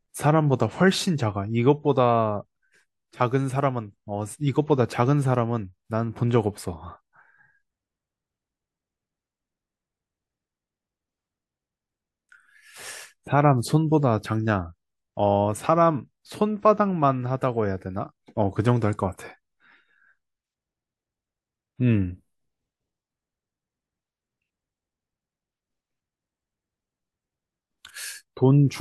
사람보다 훨씬 작아. 이것보다 작은 사람은, 어, 이것보다 작은 사람은 난 본 적 없어. 사람 손보다 작냐? 어, 사람 손바닥만 하다고 해야 되나? 어, 그 정도 할 것 같아. 음, 돈